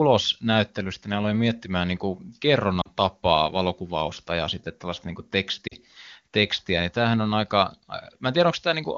ulos näyttelystä, niin aloin miettimään niin kuin kerronnan tapaa, valokuvausta ja sitten tällaista niin kuin teksti, tekstiä, Ja tämähän on aika, mä en tiedä, onko tämä niin kuin